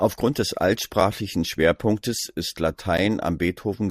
Aufgrund des altsprachlichen Schwerpunktes ist Latein am Beethoven-Gymnasium